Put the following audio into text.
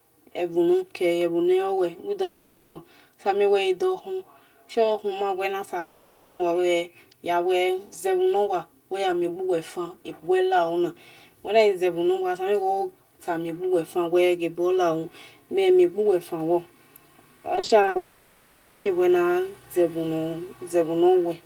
ebhonokhele, ebhone lowe uwidoya osamie we edohon oleshue ohum ana sobo gha ze gbo mhan ebuwe lawo na, uwe nagho zebha nowa ebuwe osamuen uwe osabo miegbuwe fan bhi ebuwe lawo egbuwe fan bhor oleshie ana we na ghaze bho nowe